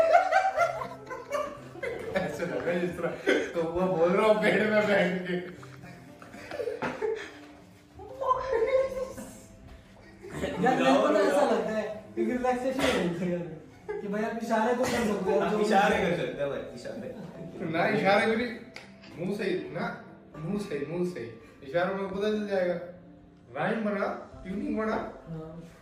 तो वो बोल रहा हूँ पेड़ में बैठ के यार को तो ऐसा लगता है कि भाई आप इशारे तो कर सकते हो इशारे कर सकते भाई इशारे ना इशारे भी मुंह से ना मुंह से मुंह से इशारों में पता चल जाएगा राइम बना ट्यूनिंग बना हाँ।